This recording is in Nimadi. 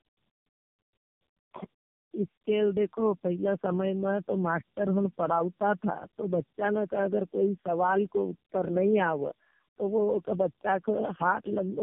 इसकेल देखो, पहिला समय में तो मास्टर होन पढ़ाओता था। तो बच्चान का अगर कोई सवाल को उत्तर नहीं आओ। तो वो बच्चा का हाथ लंबो